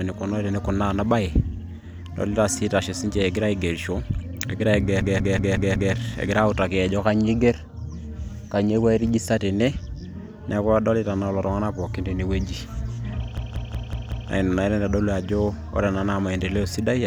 enikunari tenikunaa ena baye idolita sii itashe sinche egira aigerisho egira aigerr egira autaki ajo kanyio eigerr kanyio epuo ai rijista tene neeku kadolita naa lelo tung'anak pookin tene wueji naa ina naa naitodolu ajo ore ina naa maendeleo sidai